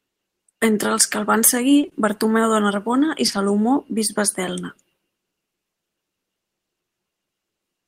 Entre els que el van seguir Bartomeu de Narbona i Salomó bisbes d'Elna.